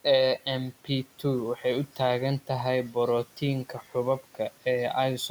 LAMP2 waxay u taagan tahay borotiinka xuubabka ee